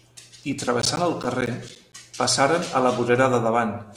I travessant el carrer, passaren a la vorera de davant,